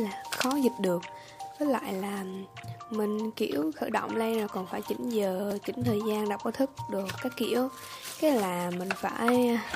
là khó dịch được với lại là mình kiểu khởi động lên là còn phải chỉnh giờ chỉnh thời gian đọc có thức được các kiểu cái là mình phải